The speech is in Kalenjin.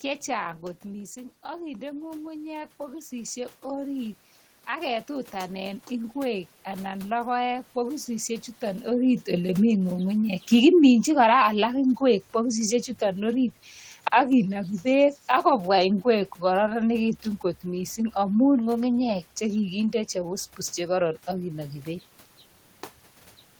chechang kot mising akinde ng'ung'unyek bokisisiek orit , aketutanen ingwek anan logiek bokisisiek chutok orit olemi ng'ung'unyek kikiminchi kora alak ingwek bokisisiechutok orit akenogi bek ak kobwa ingwek kokororonekitu kot mising amun ng'ung'unyek che kikinde che busbus chekaon ak kinagu bek.